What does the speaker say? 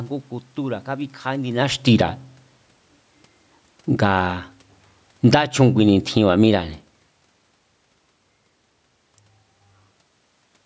ngú kutúra̱ kabíkja índi náxtira̱, ngaa̱ nda chun kui ni̱tjinba̱ míra̱ne̱.